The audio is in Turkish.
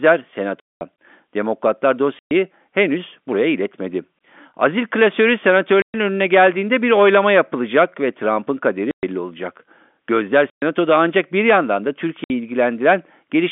senatoda. Demokratlar dosyayı henüz buraya iletmedi. Azil klasörü senatörlerin önüne geldiğinde bir oylama yapılacak ve Trump'ın kaderi belli olacak. Gözler senatoda ancak bir yandan da Türkiye'yi ilgilendiren